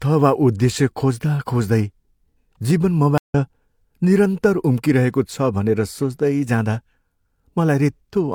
वा उद्देश्य खोज्दा खोज्दै जीवन मबाट निरन्तर उम्किरहेको छ भनेर सोच्दैँजाँदा मलाई रित्तो